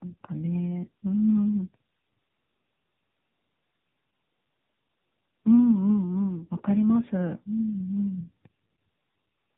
なんかね。うん。うんうんうん。わかります。うんうん。